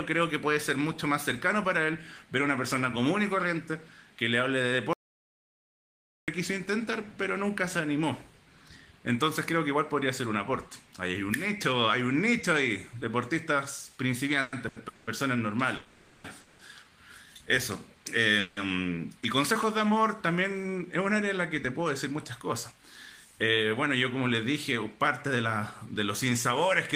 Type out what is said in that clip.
creo que puede ser mucho más cercano para él ver una persona común y corriente que le hable de deporte, quiso intentar, pero nunca se animó. Entonces creo que igual podría ser un aporte. Ahí hay un nicho, hay un nicho ahí. Deportistas principiantes, personas normales. Eso. Eh, y consejos de amor también es un área en la que te puedo decir muchas cosas. Eh, bueno, yo como les dije, parte de, la, de los sinsabores que